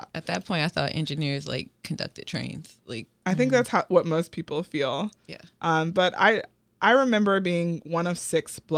At that point, I thought engineers like conducted trains. Like, I think mm-hmm. that's how what most people feel. Yeah. Um, but I I remember being one of six